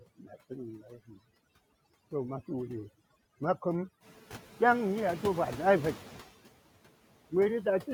ɗaŋ mya tləŋən ŋai ŋəndi ma fi wuri? ma kə:m yaŋni yatlwopm a nayi vati məri ta kiri